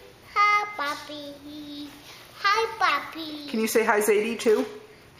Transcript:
Hi, Bawbi. Hi, Bawbi. Can you say hi, Zaide, too?